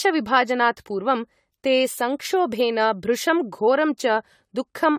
देशविभाजनात् पूर्वं ते संक्षोभेन भृशं घोरं च दुःखम्